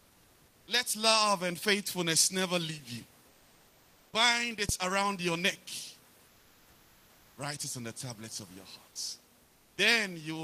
Let love and faithfulness never leave you. Bind it around your neck. Write it on the tablets of your hearts. Then you will